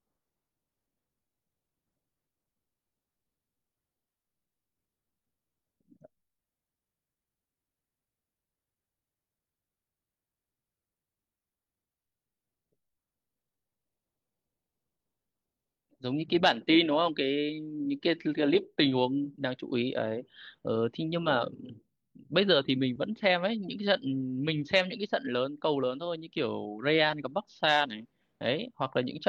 giống như cái bản tin đúng không cái những cái clip tình huống đáng chú ý ấy ờ, thì nhưng mà bây giờ thì mình vẫn xem ấy những cái trận mình xem những cái trận lớn cầu lớn thôi như kiểu Real gặp Barca này đấy hoặc là những trận